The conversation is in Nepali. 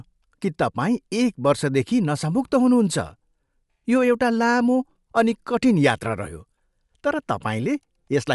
कि तपाईँ एक वर्षदेखि नसामुक्त हुनुहुन्छ! यो एउटा लामो अनि कठिन यात्रा रह्यो, तर तपाईँले यसलाई